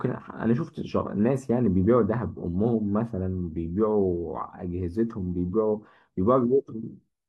انا شفت شغ- ناس يعني بيبيعوا ذهب امهم مثلا بيبيعوا اجهزتهم بيبيعوا بيبيعوا بيوتهم